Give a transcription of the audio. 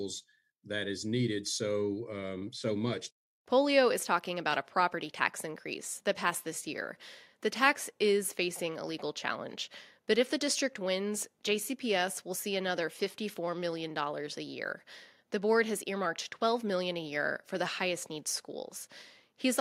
that is needed so um, so much. Pollio is talking about a property tax increase that passed this year. The tax is facing a legal challenge, but if the district wins, JCPS will see another $54 million a year. The board has earmarked $12 a year for the highest needs schools. He's